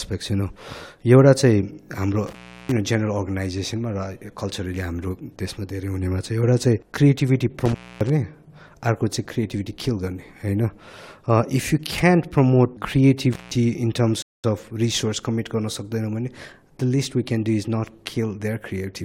aspects you know एउटा चाहिँ हाम्रो नो जेनरल अर्गनाइजेसनमा र कल्चरली हाम्रो त्यसमा धेरै हुनेमा चाहिँ एउटा चाहिँ क्रिएटिभिटी गर्ने अर्को चाहिँ क्रिएटिभिटी किल गर्ने होइन if you can't promote creativity in terms of resource commit गर्न सक्दैनौँ भने the least we can do is not kill their creativity